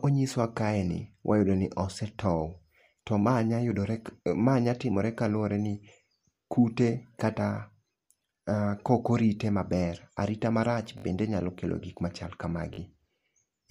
onyiswa kae ni wayudo ni osetow to ma nya yudore ma nya timore kaluipre ni kute kata kokorite maber. Arita marach bende nyalo kelo gik machal kamagi